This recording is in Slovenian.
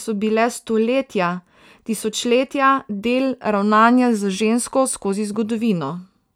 so bile stoletja, tisočletja del ravnanja z žensko skozi zgodovino.